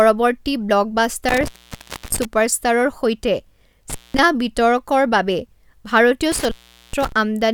পৰৱৰ্তী ব্লকবাষ্টাৰ চুপাৰষ্টাৰৰ সৈতে বিতৰকৰ বাবে ভাৰতীয় আমদানিৰ